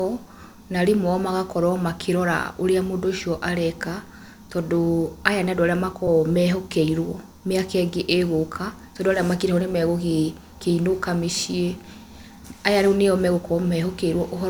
na arimũ ao magakorwo makĩrora ũrĩa mũndũ ũcio areka, tondũ, aya nĩ andũ arĩa makoragwo mehokerwo mĩaka ĩngĩ ĩgũka, tondũ arĩa makĩrĩ ho nĩ megũkĩinũka mĩciĩ, aya rĩu nĩo megukorwo mehokerwo